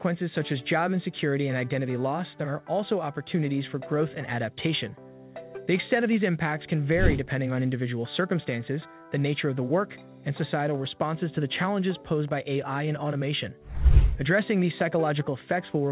consequences such as job insecurity and identity loss, there are also opportunities for growth and adaptation. The extent of these impacts can vary depending on individual circumstances, the nature of the work, and societal responses to the challenges posed by AI and automation. Addressing these psychological effects will